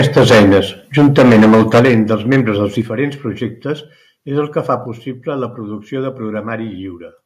aquestes eines, juntament amb el talent dels membres dels diferents projectes, és el que fa possible la producció de programari lliure.